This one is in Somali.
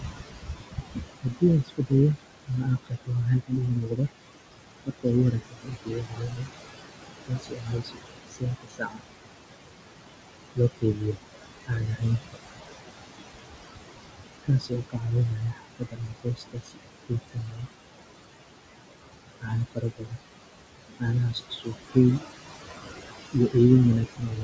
Haddii aan isku dayo ama aan qeexo waxa halkaan iiga muuqda .Marka ugu horeydo waxa aan u jedaa haweneey, taasi oo hayso seenta saca ,loo keydiyo caana haynta kaasi oo ka cawinaayo xafada ama qoyskasi kaydsanaayo caana fara badan ,canahaas oo suuqgeyn iyo iibin wanaagsan lawa bo.